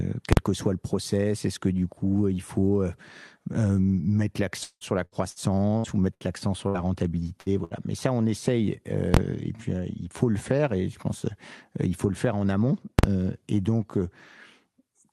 quel que soit le process, est-ce que du coup, il faut mettre l'accent sur la croissance ou mettre l'accent sur la rentabilité, voilà. Mais ça, on essaye, et puis il faut le faire, et je pense il faut le faire en amont. et donc,